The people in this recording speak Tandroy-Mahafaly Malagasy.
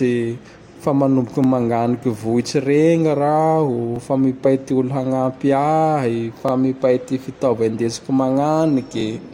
fa manomboky manganiky vihitsy regny raho; fa mipay ty olo hagnampy; fa mipay ty fitaova indesiko magnaniky.